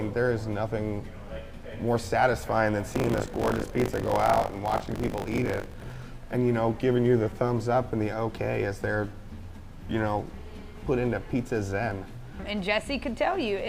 there is nothing more satisfying than seeing this gorgeous pizza go out and watching people eat it and, you know, giving you the thumbs up and the okay as they're, you know, put into Pizza Zen. And Jesse could tell you,